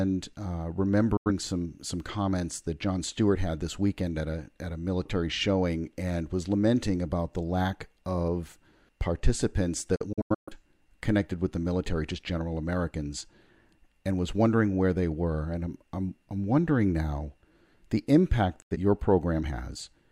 uh, remembering some some comments that Jon Stewart had this weekend at a at a military showing, and was lamenting about the lack of participants that weren't connected with the military, just general Americans and was wondering where they were. And I'm, I'm, I'm wondering now the impact your program has.